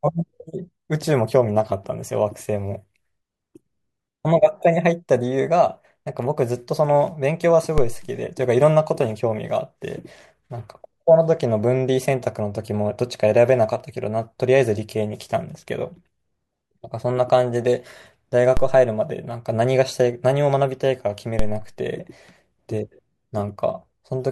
もて宇宙も興味なかったんですよ、惑星も。この学科に入った理由が、なんか僕ずっとその勉強はすごい好きで、というかいろんなことに興味があって、なんか高校の時の分類選択の時もどっちか選べなかったけどな、とりあえず理系に来たんですけど、なんかそんな感じで大学入るまでなんか何がしたい、何を学びたいか決めれなくて、で、なんか、その